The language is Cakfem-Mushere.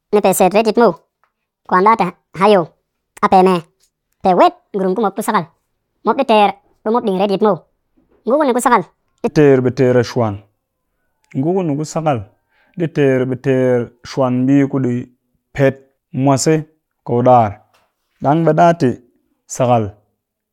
ni pe set retyit muw kwan ɗa tɨ a hayo! A pe mee? Pe wet ngurum ku mop ku sakal mop ɗi ter ɗigin retyit muw, ngu ku ni ku sakal ɗi ter ɓe di ter a shwan, ngu ku ni ku sakal ɗi ter ɓe ɗi ter shwan mu mbii ku ɗi pet mwase ko ɗar, ɗang ɓe ɗa tɨ sakal